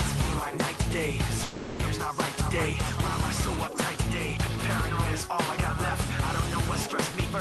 today here's not right today Why am I so uptight today? Paranoia is all I got left I don't know what stressed me